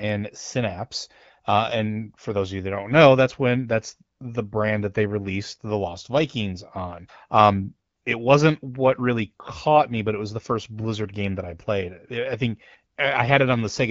and Synapse. Uh, and for those of you that don't know, that's when that's the brand that they released The Lost Vikings on. Um, it wasn't what really caught me, but it was the first Blizzard game that I played. I think I had it on the Sega